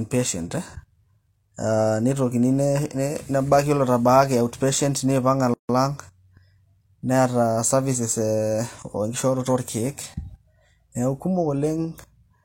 in patent. Nitokini nebaki olotabaaki out patient ,niipang' alo ang',neeta services e oishorita orkeek. Neeku kumok oleng